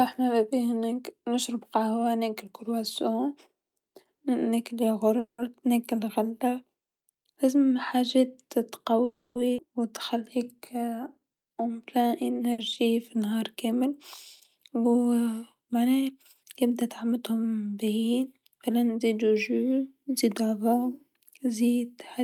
نشرب قهوا ناكل كرواسو ناكل ياغورت ناكل غلا، لازم حاجات تقوي تخليك بطاقه كامله في النهار كامل و معناها يبدا طعمتهم باهيين منبعد نزيدو عصير نزيدو عبى نزيد